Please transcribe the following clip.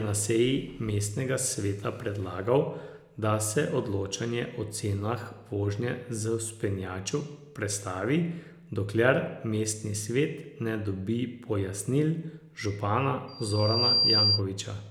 na seji mestnega sveta predlagal, da se odločanje o cenah vožnje z vzpenjačo prestavi, dokler mestni svet ne dobi pojasnil župana Zorana Jankovića.